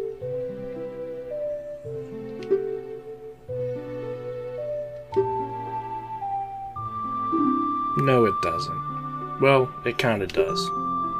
No, it doesn't. Well, it kind of does.